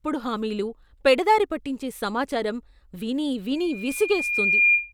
తప్పుడు హామీలు, పెడదారి పట్టించే సమాచారం విని విని విసుగేస్తోంది.